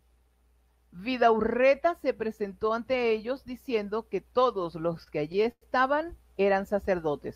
Vidaurreta se presentó ante ellos diciendo que todos los que allí estaban eran sacerdotes.